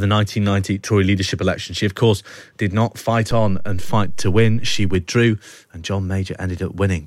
the 1990 Tory leadership election. She, of course, did not fight on and fight to win. She withdrew, and John Major ended up winning.